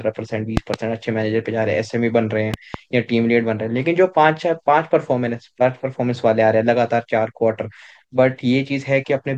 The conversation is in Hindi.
परसेंट बीस परसेंट अच्छे मैनेजर पे जा रहे हैं एसएमई बन रहे हैं या टीम लीड बन रहे हैं लेकिन जो पांच चार पांच परफॉर्मेंस पांच परफॉर्मेंस वाले आ रहे हैं लगातार चार क्वार्टर बट ये चीज है कि अपने